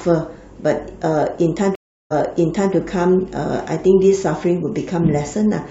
but in time to come I think this suffering would become lessen